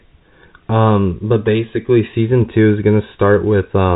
Um, but basically, season two is gonna start with um,